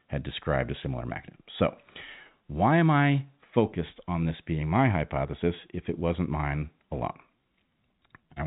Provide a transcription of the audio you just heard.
had described a similar mechanism. So, why am I focused on this being my hypothesis if it wasn't mine alone? I